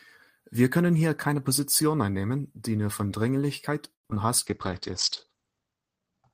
Wir können hier keine Position einnehmen, die nur von Dringlichkeit und Hast geprägt ist.